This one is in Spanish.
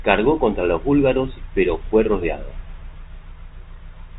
cargo contra los búlgaros, pero fue rodeado.